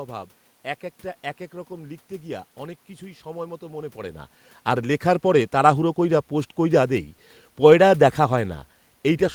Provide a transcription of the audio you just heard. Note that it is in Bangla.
অভাব, একেকটা একেকরকম লিখতে গিয়া অনেক কিছুই সময় মতো মনে পড়ে না, আর লেখার পরে তাড়াহুড়া কৈরা পোস্ট কৈরা দেই, পৈড়া দেখা হয়না, এইটা